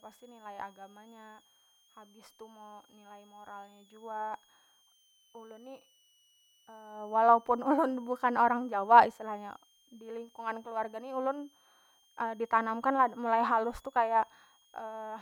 pasti nilai agama nya habis tu mo nilai moral nya jua ulun ni walaupun ulun bukan orang jawa istilahnya dilingkungan keluarga ni ulun ditanamkan lah mulai halus tu kaya